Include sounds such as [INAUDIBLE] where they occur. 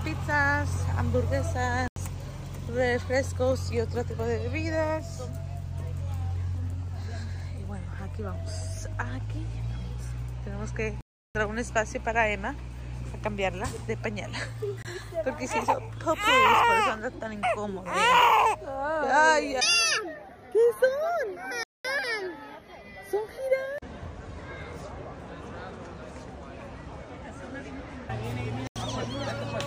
pizzas, hamburguesas, refrescos y otro tipo de bebidas. Y bueno, aquí vamos, aquí Tenemos que encontrar un espacio para Emma a cambiarla de pañal [LAUGHS] porque si hizo popos, por eso anda tan incómodo ¡Ah! ¿Qué son?